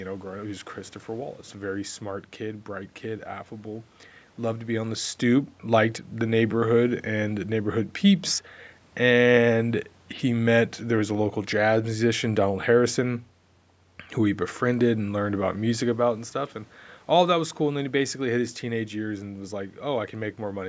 you know growing up he was christopher wallace very smart kid bright kid affable loved to be on the stoop liked the neighborhood and neighborhood peeps and he met there was a local jazz musician donald harrison who he befriended and learned about music about and stuff and all that was cool and then he basically hit his teenage years and was like oh i can make more money